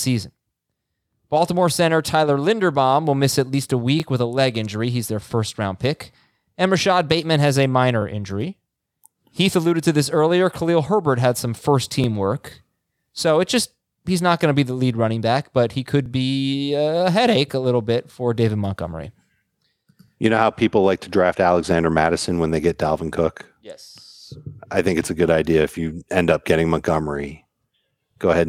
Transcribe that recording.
season. Baltimore center Tyler Linderbaum will miss at least a week with a leg injury. He's their first round pick. And Rashod Bateman has a minor injury. Heath alluded to this earlier. Khalil Herbert had some first team work. So it's just, he's not going to be the lead running back, but he could be a headache a little bit for David Montgomery. You know how people like to draft Alexander Mattison when they get Dalvin Cook? Yes. I think it's a good idea if you end up getting Montgomery, go ahead